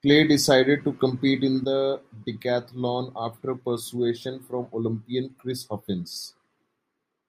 Clay decided to compete in the decathlon after persuasion from Olympian Chris Huffins.